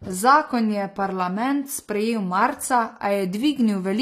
Zakon je parlament sprejel marca, a je dvignil